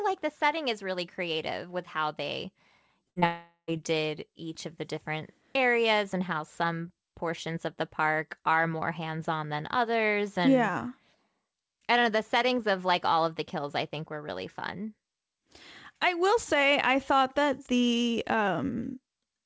like the setting is really creative with how they, you know, they did each of the different areas and how some portions of the park are more hands-on than others. And yeah, I don't know. The settings of like all of the kills, I think, were really fun. I will say, I thought that the um